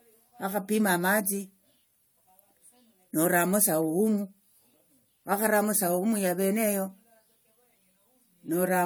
wakhapima amatsi noramo sahumu wakharamo saumu yaveneyo noramo